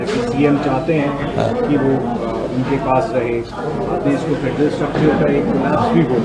था कि सीएम चाहते हैं हाँ। कि वो uh, उनके पास रहे आपने इसको फेडरल स्ट्रक्चर का एक कोलैप्स भी बोला